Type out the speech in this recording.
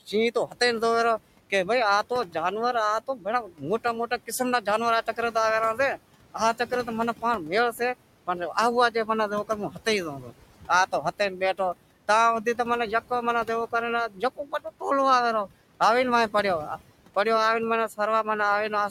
تو آتو بھئی موٹا موٹا جانوراں را قسم ٹکری گیا آز تو بھینڑیاں ام ہتئ ئی زوئاں، پسے ئتے ئی بیٹھو پسے یکو ماناں ٹولو ئی آوے ارہو ان آوے ئی پڑیو ماناں آوے سروا